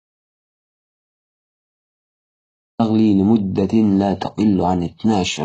ناعمة. تسع ل لتناش